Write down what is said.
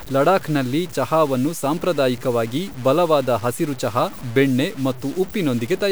ಲಡಾಖ್ನಲ್ಲಿ ಚಹಾವನ್ನು ಸಾಂಪ್ರದಾಯಿಕವಾಗಿ ಬಲವಾದ ಹಸಿರು ಚಹಾ, ಬೆಣ್ಣೆ ಮತ್ತು ಉಪ್ಪಿನೊಂದಿಗೆ